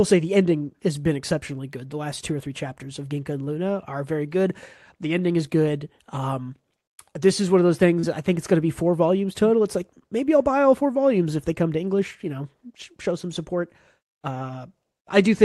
say the ending has been exceptionally good. The last two or three chapters of Ginka and Luna are very good. The ending is good. Um, this is one of those things. I think it's going to be four volumes total. It's like maybe I'll buy all four volumes if they come to English. You know, sh- show some support. Uh, I do